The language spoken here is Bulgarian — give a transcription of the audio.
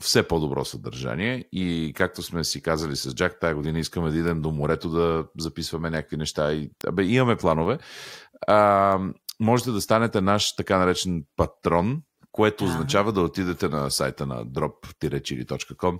все по-добро съдържание и както сме си казали с Джак, тая година искаме да идем до морето да записваме някакви неща и абе, имаме планове. А, можете да станете наш така наречен патрон което да. означава да отидете на сайта на drop-chili.com